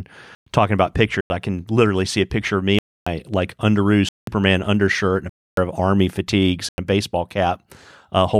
talking about pictures, I can literally see a picture of me my like Underoos Superman undershirt and a of army fatigues a baseball cap, uh, holding